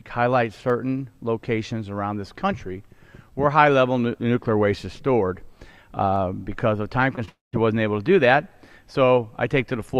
highlight certain locations around this country where high level nu nuclear waste is stored. Uh, because of time constraints, I wasn't able to do that. So I take to the floor